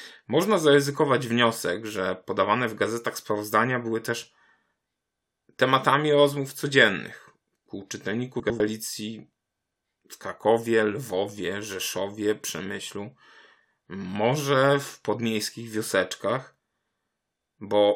Można zaryzykować wniosek, że podawane w gazetach sprawozdania były też tematami rozmów codziennych ku czytelników Galicji w Krakowie, Lwowie, Rzeszowie, Przemyślu – może w podmiejskich wioseczkach, bo